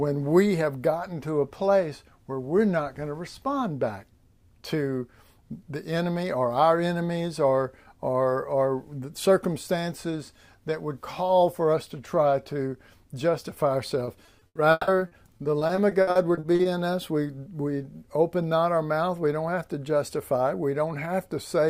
when we have gotten to a place where we're not going to respond back to the enemy or our enemies or, or, or the circumstances that would call for us to try to justify ourselves. Rather, the Lamb of God would be in us. We, we open not our mouth. We don't have to justify. We don't have to say